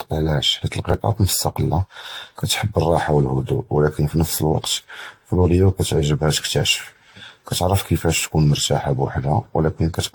עַלָּאש? כִּיּוּ הַחֻתוּלִים מֻסְתַקִּלִין, כִּתְבְּגּוּ אֶת-הָרָאחַה וְהַשְּׁכוּן, וְלָקִין בְּנְפְס הַזְּמַן פֻצּוּלִיִּין וְכִּתְעַגַּ'בּוּ לְתִכְתָּאשַּׁף, כִּתְעַרֵף כִּיפַּאש תִּקוּן מְרָאחָה בְּבַעְדָּהּ, וְלָקִין